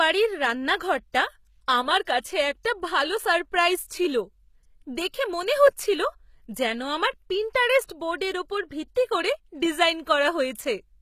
বাড়ির রান্নাঘরটা আমার কাছে একটা ভালো সারপ্রাইজ ছিল। দেখে মনে হচ্ছিল যেন আমার পিন্টারেস্ট বোর্ডের ওপর ভিত্তি করে ডিজাইন করা হয়েছে!